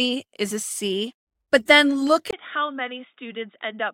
is a C, but then look at how many students end up